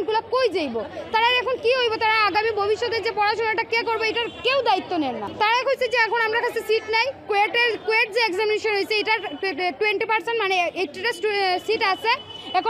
কই যাইব তারা এখন কি হইব তারা আগামী ভবিষ্যতে যে পড়াশোনাটা কে করবে এটার কেউ দায়িত্ব নেন না তারা কইছে যে এখন আমরা কাছে সিট নাই কোয়েটের কোয়েট যে এক্সামিনেশন হয়েছে এটার টোয়েন্টি পার্সেন্ট মানে এইটটা সিট আছে এখন